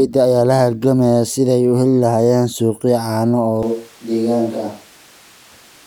Beeralayda ayaa la halgamaya sidii ay u heli lahaayeen suuqyo caano oo deegaanka ah.